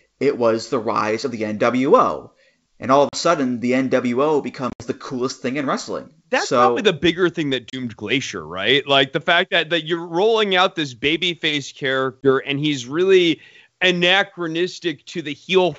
It was the rise of the NWO. And all of sudden, the NWO becomes the coolest thing in wrestling. That's so, probably the bigger thing that doomed Glacier, right? Like the fact that, that you're rolling out this babyface character and he's really anachronistic to the heel